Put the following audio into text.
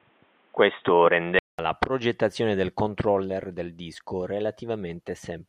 Questo rendeva la progettazione del controller del disco relativamente